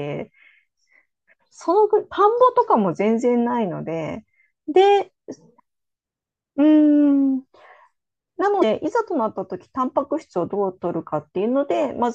て、そのぐ、田んぼとかも全然ないので、で、うーん、なので、いざとなった時、タンパク質をどう取るかっていうので、ま